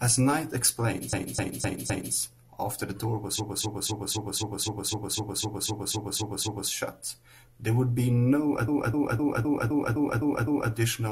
As Knight explains, After the door was shut, there would be no additional